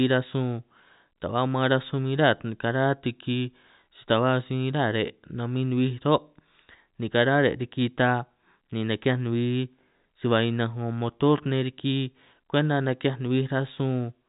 rasun ta ba maan rasun min ra' kachra' riki ta ba maan si min ra' re' namin nuhuij ro', ni kara re' riki ta ni neke'hiaj nuhui si ba ninanj 'ngo motor nne riki kwenta naki'hiaj nuhui rasun,